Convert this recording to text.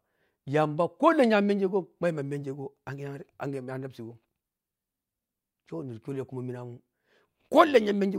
tallamun kha yamba yamba kho tennya amenghegho ma yamba menghegho angighe miya annabi sigho khe wana kyole khumu lennya minamun kho lenya menghgho